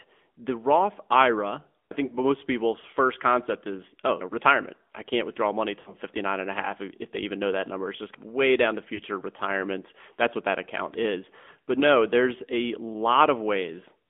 the Roth IRA, I think most people's first concept is, oh, retirement. I can't withdraw money until 59 and a half, if they even know that number. It's just way down the future retirement. That's what that account is. But no, there's a lot of ways